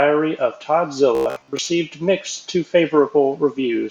Diary of Todd Zilla" received mixed-to-favorable reviews